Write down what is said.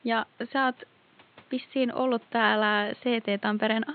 Ja sä oot vissiin ollut täällä CT Tampereen